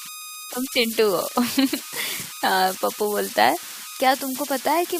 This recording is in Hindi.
तुम चिंटू हो हाँ, पप्पू बोलता है क्या तुमको पता है कि